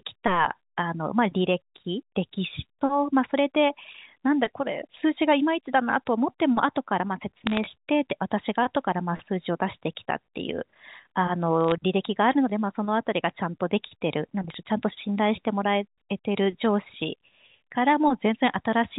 きた、あの、まあ、履歴、歴史と、まあ、それで、なんだこれ、数字がいまいちだなと思っても、後からまあ説明して、で、私が後からまあ数字を出してきたっていう、あの、履歴があるので、まあ、そのあたりがちゃんとできてる、なんでしょう、ちゃんと信頼してもらえてる上司からもう全然新し